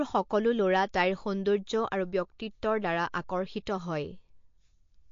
সকলো ল'ৰা তাইৰ সৌন্দৰ্য্য আৰু ব্যক্তিত্বৰ দ্বাৰা আকৰ্ষিত হয়।